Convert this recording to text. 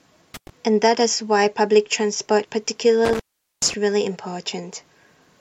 and that is why public train support particularly really important